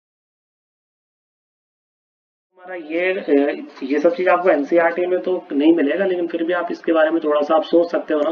यहाँ पे बता देता हूँ ठीक है ऐसा हालांकि तुम्हारा ये ये सब चीज़ आपको एनसीईआरटी e में तो नहीं मिलेगा लेकिन फिर भी आप इसके बारे में थोड़ा सा आप सोच सकते हो ना